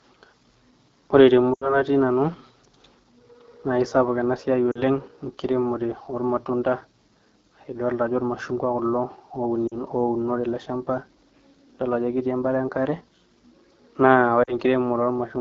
ore temurua natii nanu naa kisapuk ena siai oleng enkiremore ormatunda aa idolita ajo irmashungwa kulo ouno tele shamba idol ajo ketii embata enkare naa ore enkiremore oormashungwa